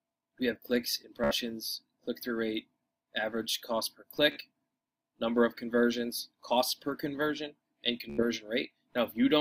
we have clicks, impressions, click-through rate, average cost per click, number of conversions, cost per conversion, and conversion rate. Now, if you don't